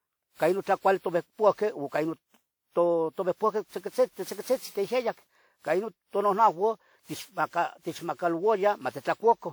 ica inon tlacual tovehpohqueh tovehpohqueh titziquitzitzin teeyan ica non tonanahuan techmacaluia matitlacuacan.